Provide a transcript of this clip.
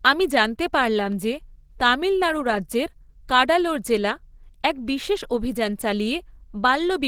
আমি জানতে পারলাম যে, তামিলনাড়ু রাজ্যের কাডালোর জেলা এক বিশেষ অভিযান চালিয়ে বাল্যবিবাহ